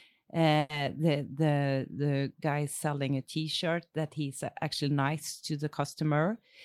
uh, the the the guy selling a t-shirt that he's actually nice to the customer